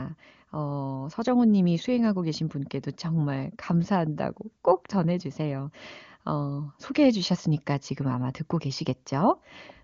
어, 서정우님이 수행하고 계신 분께도 정말 감사한다고 꼭 전해주세요. 어, 소개해 주셨으니까 지금 아마 듣고 계시겠죠?